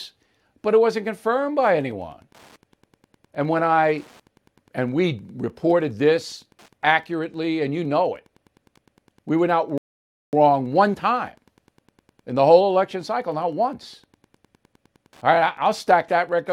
but it wasn't confirmed by anyone. And when I and we reported this accurately, and you know it, we were not wrong one time in the whole election cycle, not once. All right, I'll stack that record